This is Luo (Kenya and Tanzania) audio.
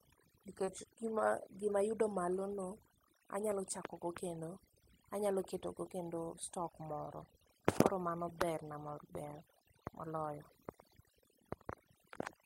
nikech gimayudo malono anyalo chakogo kendo, anyaloketogo kendo stock moro. Koro mano berna maber moloyo.